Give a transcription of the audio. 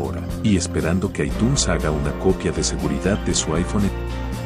ahora y esperando que iTunes haga una copia de seguridad de su iPhone en